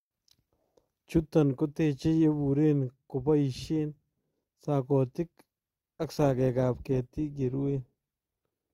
chuton kotechee yebureen kobaishen sakootik ak sakeekab ketit yeruuen